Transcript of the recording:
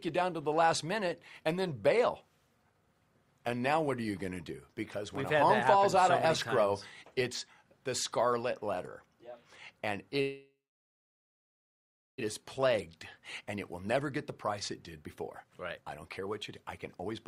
you down to the last minute, and then bail. And now what are you going to do? Because when We've a home falls out so of escrow, times. it's the scarlet letter. Yep. And it is plagued, and it will never get the price it did before. Right. I don't care what you do. I can always